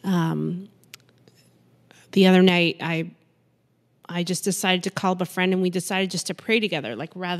um, the other night i I just decided to call up a friend and we decided just to pray together, like rather